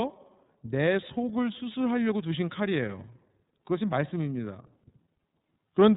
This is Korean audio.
내 속을 수술하려고 두신 칼이에요. 그것이 말씀입니다.